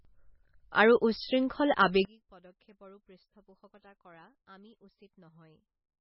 আৰু উচ্ছৃংখল আৱেগিক পদক্ষেপৰো পৃষ্ঠপোষকতা কৰা আমি উচিত নহয়